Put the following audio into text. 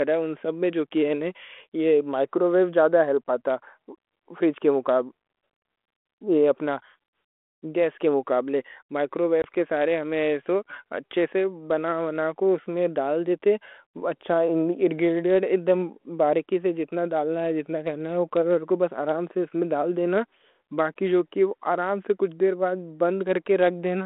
کرے، ان سب میں یہ مائیکروویو زیادہ ہیلپ آتا۔ فریج کے مقابلے، اپنا گیس کے مقابلے، مائیکروویو کے سارے ہمنا ایسے اچھے سے، جتنا ڈالنا ہے، جتنا کرنا ہے وہ کرو، اور بس آرام سے اس میں ڈال دینا۔